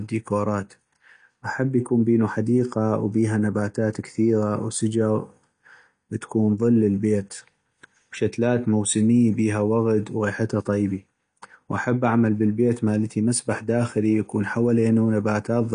والديكورات ، احب يكون بينو حديقة وبيها نباتات كثيغا ، وسجغ تكون ظل للبيت ، وشتلات موسميي بيها وغد وغيحتا طيبي ، واحب اعمل بالبيت مالتي مسبح داخلي ويكون حولينو نباتات